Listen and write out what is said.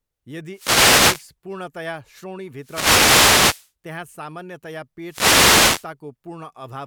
यदि एपेन्डिक्स पूर्णतया श्रोणिभित्र छ भने, त्यहाँ सामान्यतया पेटको कठोरताको पूर्ण अभाव